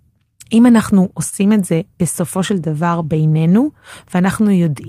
אם אנחנו עושים את זה בסופו של דבר בינינו, ואנחנו יודעים